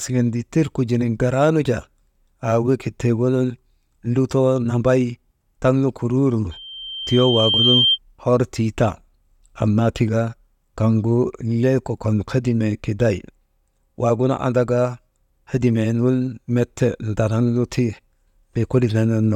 aasiŋen dittir kujinin garaanu jaa haa wekit tiigunun lutoo nambay taŋnu kuruuruu, tiyoo waagunu hor tii tan, annaa tika kaŋgu lee kokon hedimee kiday waagunu andaka hedimee nun met mdanaŋ nu ti, mii kolii nenen